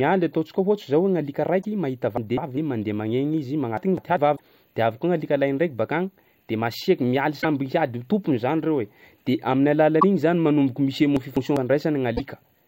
mialy ataontsika ohatsy zao gny alika raiky mahita vaviny de mandeha magnegny izy magnatihaty ny vaviny de avy koa gny alika lahiny raiky baka agny de masieky mialy samby hiady ho tompony zany reo e de amin'ny alalan'igny zany manomboka misy émotion fifandraisana gny alika